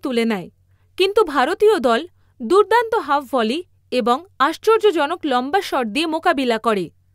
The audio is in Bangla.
তুলে নেয়, কিন্তু ভারতীয় দল দুর্দান্ত হাফ ভলি এবং আশ্চর্যজনক লম্বা শট দিয়ে মোকাবিলা করে।